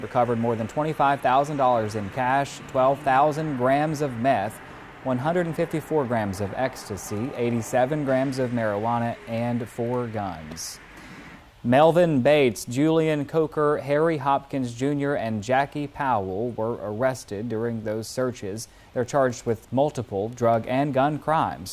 recovered more than $25,000 in cash, 12,000 grams of meth, 154 grams of ecstasy, 87 grams of marijuana, and four guns. Melvin Bates, Julian Coker, Harry Hopkins Jr., and Jackie Powell were arrested during those searches. They're charged with multiple drug and gun crimes.